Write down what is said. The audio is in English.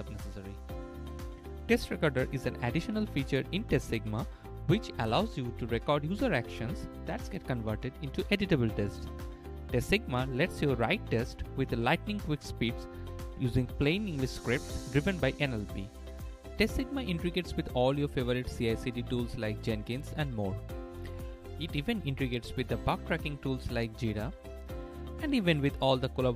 necessary. Test Recorder is an additional feature in Test Sigma which allows you to record user actions that get converted into editable tests. Test Sigma lets you write tests with lightning quick speeds using plain English scripts driven by NLP. Test Sigma integrates with all your favorite CI/CD tools like Jenkins and more. It even integrates with the bug tracking tools like Jira, and even with all the